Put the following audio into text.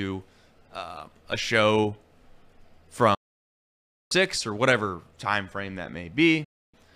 do uh, a show from 6 or whatever time frame that may be